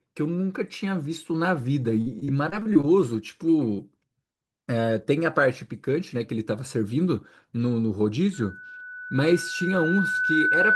que eu nunca tinha visto na vida. E, e maravilhoso. Tipo, é, tem a parte picante, né? Que ele tava servindo no, no rodízio. Mas tinha uns que era